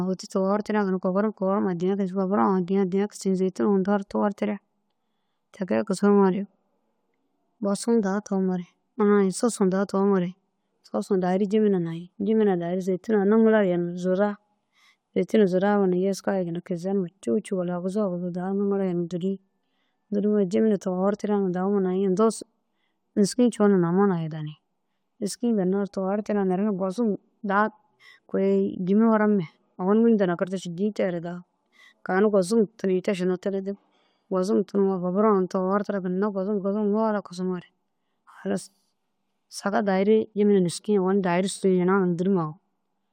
ôweti tuwoirtira ginna kogorum kogorum addiya kisim pabura addiya addiya kisim zêtunu undoore tuwortire. Ti kisiŋoore bosu daha tomoore ini ai sosuu daha tomoore sosu dahu ru jimina nayii dawuru zêtuna niŋila yeni zura. Zêtuna zura woo na yeska woo na ginna kizenimare cûu cûu walla aguzu aguzu dahuru niŋila yenum dûrig. Dûrumoore jimina towortira dahumara nayi undoo nêskii ciyoo na namoo na aya danni. Nêskii bênoo togogortira mire na gozum daha kôi dîima furamima owoni wîni ra nakirde ši. Dîi tere daha kaanu gozum tuniĩ te šinoo kilidiŋ gozum tunumoo baburoo na tugogortire ginna gozum gozum ŋala kisimoore. Halas saga dahiri jimina nêskii sûsunii ina ginna dûrum